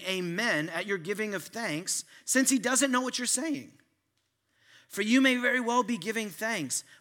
amen at your giving of thanks since he doesn't know what you're saying? For you may very well be giving thanks,